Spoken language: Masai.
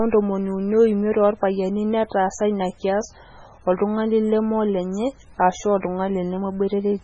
35% oorpayiani netaasa ina kias oltung'ani lemeolenye aashu oltung'ani lemeboitare